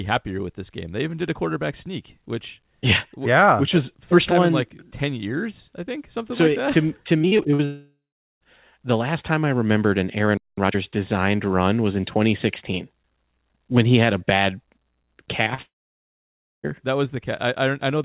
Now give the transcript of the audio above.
happier with this game. They even did a quarterback sneak, which yeah, w- yeah, which was first one like ten years, I think, something so like that. It, to to me, it was The last time I remembered an Aaron Rodgers designed run was in 2016 when he had a bad calf. year? That was the calf. I, I, I know